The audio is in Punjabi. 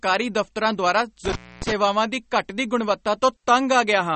ਸਰਕਾਰੀ ਦਫ਼ਤਰਾਂ ਦੁਆਰਾ ਸੇਵਾਵਾਂ ਦੀ ਘਟਦੀ ਗੁਣਵੱਤਾ ਤੋਂ ਤੰਗ ਆ ਗਿਆ ਹਾਂ।